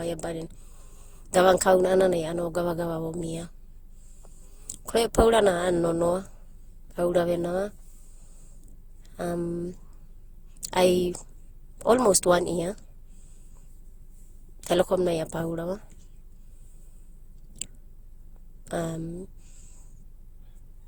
badina gavana kauna a'ananai ogavagava omiava. Ko e'u paura a'ana nonoa auravenava. Ai olmous one a telekom nai apaurava.